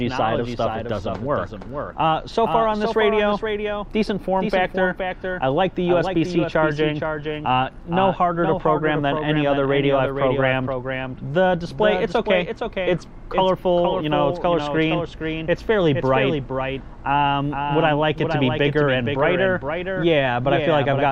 technology side of stuff it doesn't work. Uh, so far on this radio, decent form factor. I like the USB-C charging. Uh, no harder to program than any other radio I've programmed. The display, it's okay. It's colorful, you know, it's color screen. It's fairly bright. Um, would I like it to be bigger and brighter? Yeah, but I